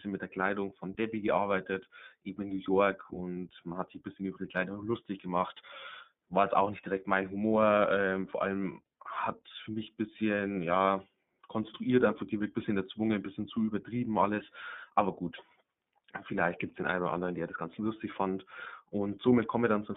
mit der Kleidung von Debbie gearbeitet, eben in New York und man hat sich ein bisschen über die Kleidung lustig gemacht. War jetzt auch nicht direkt mein Humor. Ähm, vor allem hat für mich ein bisschen, ja, konstruiert einfach gewirkt, bisschen erzwungen, ein bisschen zu übertrieben alles. Aber gut, Vielleicht gibt es den einen oder anderen, der das ganz lustig fand. Und somit kommen wir dann zum